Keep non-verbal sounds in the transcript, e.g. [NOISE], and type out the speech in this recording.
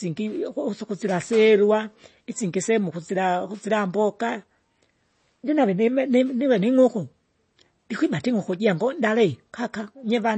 isingi [UNINTELLIGIBLE] isingi isemu ukusila ukusilambuka. Jinave nime nime nive ning'uku, ikwibata ing'uku jango nale- kaka, nyivane